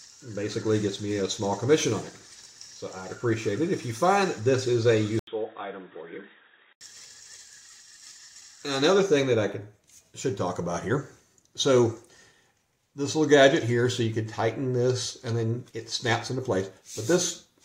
basically gets me a small commission on it. So I'd appreciate it if you find this is a useful item for you another thing that I could should talk about here. So this little gadget here, so you could tighten this and then it snaps into place. But this,